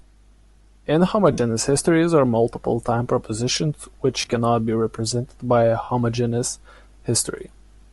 "Inhomogeneous histories" are multiple-time propositions which cannot be represented by a homogeneous history.